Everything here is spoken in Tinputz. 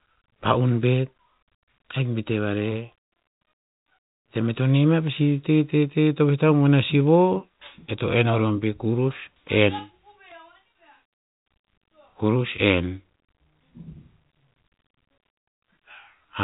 Pa'un pet, ahik bi te vare. Tem e to nem ya, pasi te, te, te tovih tah boneh a sivo, e to en ureom pii, kurus en, kurus en.